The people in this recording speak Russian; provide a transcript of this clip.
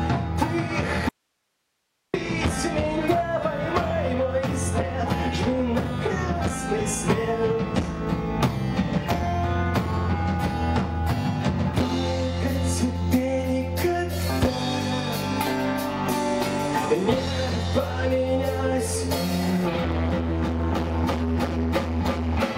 Меня поймай мой след, красный свет. Не поменясь